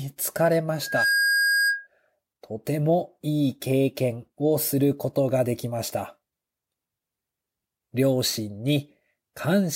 疲れました。とてもいい経験をすることができました。両親に感